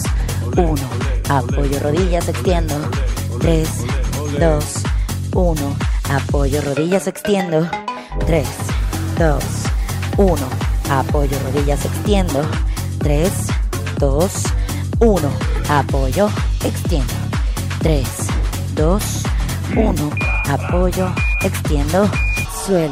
1, apoyo rodillas, extiendo. 3, 2, 1, apoyo rodillas, extiendo. 3, 2, 1, apoyo rodillas, extiendo. 3, 2, 1. Apoyo, extiendo. 3, 2, 1. Apoyo, extiendo.